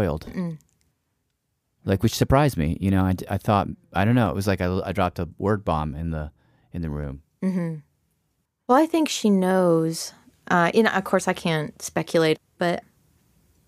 Mm like which surprised me. You know, I, I thought I don't know. It was like I, I dropped a word bomb in the in the room. Mm-hmm. Well, I think she knows. Uh, you know, of course, I can't speculate, but